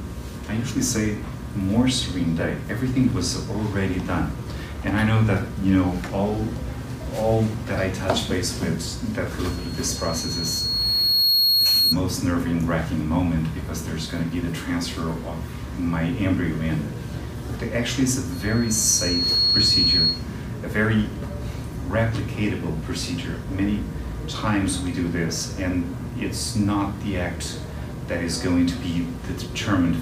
I usually say, more serene day. Everything was already done. And I know that, you know, all, all that I touch base with that go through this process is, this is the most nerve-wracking moment because there's going to be the transfer of my embryo in. But actually it's a very safe procedure, a very replicatable procedure. Many times we do this, and it's not the act that is going to be the determined